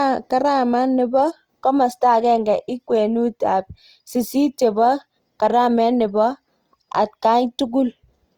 kolegarama nebo komasta akenge ik kwenut ab sisit chebo karamet nebo akgaitukul.